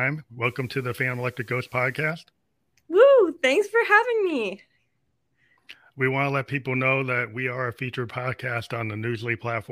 time. Welcome to the Phantom Electric Ghost podcast. Woo! Thanks for having me. We want to let people know that we are a featured podcast on the Newsly platform.